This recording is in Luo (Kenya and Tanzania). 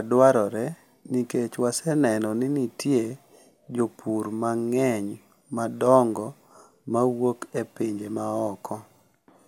dwarore nikech waseneno ni nitie jopur mang’eny madongo ma wuok e pinje ma oko .